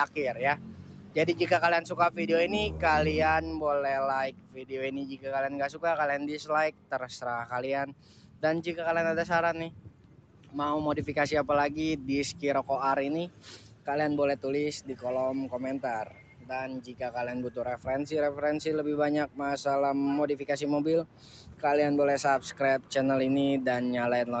akhir ya. Jadi jika kalian suka video ini, kalian boleh like video ini. Jika kalian gak suka, kalian dislike, terserah kalian. Dan jika kalian ada saran nih, mau modifikasi apa lagi di Skiroko R ini, kalian boleh tulis di kolom komentar. Dan jika kalian butuh referensi-referensi lebih banyak masalah modifikasi mobil, kalian boleh subscribe channel ini dan nyalain